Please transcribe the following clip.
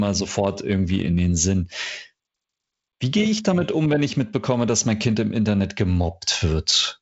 immer sofort irgendwie in den Sinn. Wie gehe ich damit um, wenn ich mitbekomme, dass mein Kind im Internet gemobbt wird?